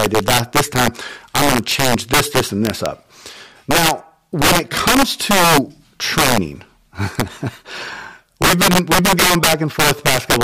I did that this time. I'm going to change this, this, and this up. Now, when it comes to training, we've been we've been going back and forth the past couple